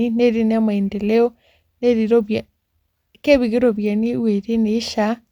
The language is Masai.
netii ine maendeleo, netii iropiyiani. Kepiki iropiyiani iwuejitin neishaa,